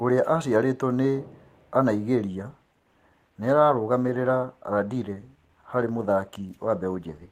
ũrĩa aciarĩtwo nĩ Anaigĩria nĩararũgamĩrĩra Landire harĩ mũthaki wa mbeu njithi.